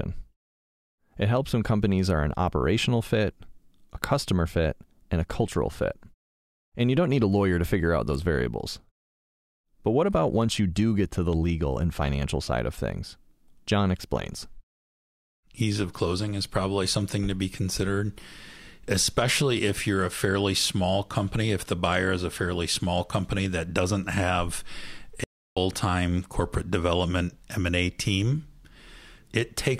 it helps when companies are an operational fit, a customer fit, and a cultural fit. And you don't need a lawyer to figure out those variables. But what about once you do get to the legal and financial side of things? Jon explains. Ease of closing is probably something to be considered, especially if you're a fairly small company, if the buyer is a fairly small company that doesn't have a full-time corporate development M&A team it takes